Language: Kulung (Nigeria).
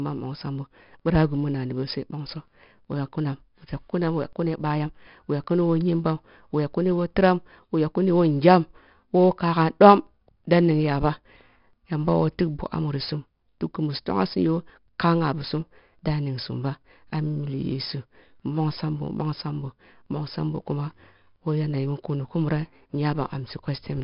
yamba mbongsam boh bira gimi ngani boh sai bongsoh wa yakkunam yakkubam yakune ye bayam wa yakuni who nyimbam, wa yakuni tiram, wa yakuni who ngyam, who kagan don da ningya bay amba wa tigh bugo a murisum duk gum su tongasum yoh ka nngabisum da ningsum ba a mi lile yesu mbongsam boh mlongsam boh nbongsam boh kuma mu yanda mun kumni kunuram, ehn yaba amsi questen